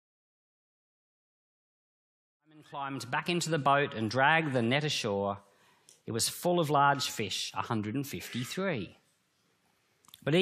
caught. So Simon climbed back into the boat and dragged the net ashore. It was full of large fish, 153. But